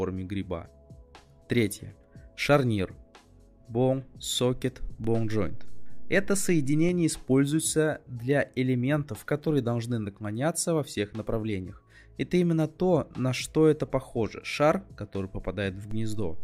форме гриба. Третье. Шарнир. Bone Socket Bone Joint. Это соединение используется для элементов, которые должны наклоняться во всех направлениях. Это именно то, на что это похоже. Шар, который попадает в гнездо,